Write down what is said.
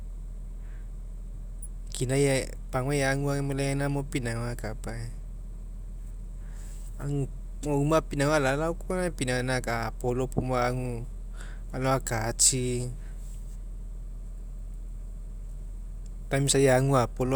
lkinai pagua aguega lai agu gaina mo pinauga akapa mo uma pinauga alao koa aga mo lai agu gaina pinauga akapa a'apolo puo lai agu alao akatsi time isa agu a'apolo